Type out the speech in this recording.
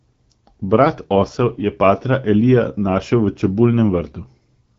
Brat Osel je patra Elija našel v čebulnem vrtu.